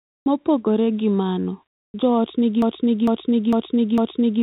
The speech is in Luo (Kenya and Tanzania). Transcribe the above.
Mopogore gi mano, joot ma nigi